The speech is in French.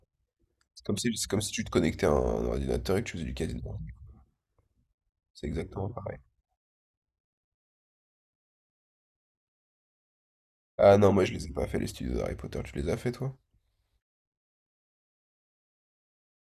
C'est comme si, c'est comme si tu te connectais à un ordinateur et que tu faisais du casino. C'est exactement pareil. Ah non, moi, je les ai pas fait, les studios d'Harry Potter, tu les as fait, toi?